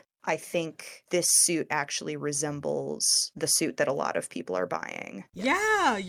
I think this suit actually resembles the suit that a lot of people are buying. Yeah,